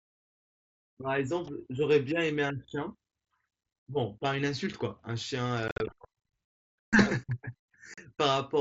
Par exemple, j'aurais bien aimé un chien. Bon, pas une insulte quoi, un chien euh, par rapport